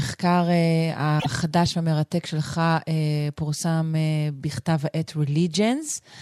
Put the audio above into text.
המחקר אה, החדש והמרתק שלך אה, פורסם בכתב העת Religions,